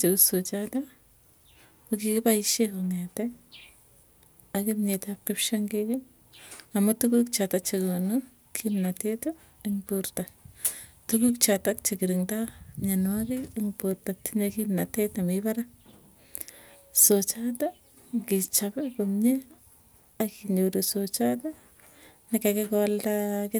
cheu sochoti ko kikipaisyee kong'ete ak kimyet ap kipsyongiki amuu tuguk choto chekonu kimnateti, eng porta, tukuk chotok chekirindoo mwianwagiik ing porta tinye kimnatet nemii parak. Sochati ngichap komie akinyoru komie sochat nekakikolda